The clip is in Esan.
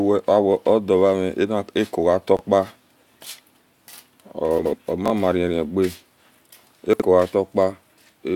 odiavami acoatapa omanarereg akuataiko